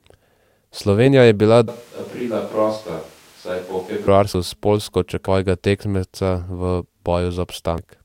Slovenija je bila aprila prosta, saj je po februarskem s Poljsko čakala svojega tekmeca v boju za obstanek.